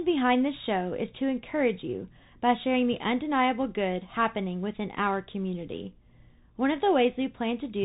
behind this show is to encourage you by sharing the undeniable good happening within our community. One of the ways we plan to do